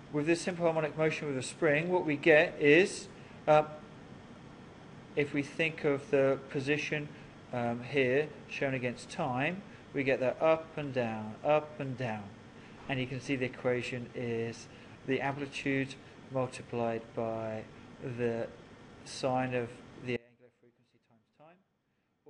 with this simple harmonic motion with a spring what we get is uh, if we think of the position um, here shown against time we get that up and down, up and down and you can see the equation is the amplitude multiplied by the sine of the